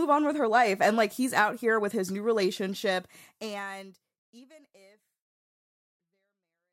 move on with her life and like he's out here with his new relationship and even if their marriage